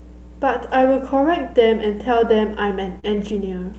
but I will correct them and tell them I'm an engineer